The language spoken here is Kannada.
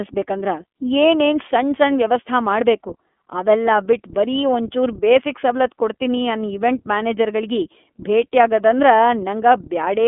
ಅನಸ್ಬೇಕಂದ್ರ ಏನೇನ್‌ ಸಣ್‌ ಸಣ್‌ ವ್ಯವಸ್ಥಾ ಮಾಡ್ಬೇಕು ಅವೆಲ್ಲಾ ಬಿಟ್ ಬರೀ ಒಂಚೂರ್ ಬೇಸಿಕ್‌ ಸವಲತ್‌ ಕೊಡ್ತಿನಿ ಅನ್ನ ಇವೆಂಟ್‌ ಮ್ಯಾನೆಜರ್ಗಳಿಗಿ ಭೆಟ್ಯಾಗದಂದ್ರ ನಂಗ